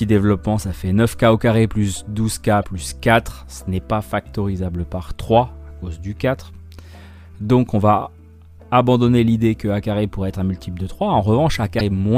développement, ça fait 9K au carré plus 12K plus 4. Ce n'est pas factorisable par 3 à cause du 4. Donc on va abandonner l'idée que A carré pourrait être un multiple de 3. En revanche, A carré moins